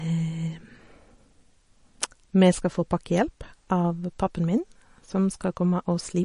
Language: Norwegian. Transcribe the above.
Vi skal få pakkehjelp av pappaen min, som skal komme og slipe